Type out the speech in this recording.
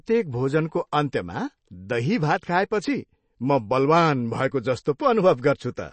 प्रत्येक भोजनको अन्त्यमा दही भात खाएपछि म बलवान् भएको जस्तो पो अनुभव गर्छु त।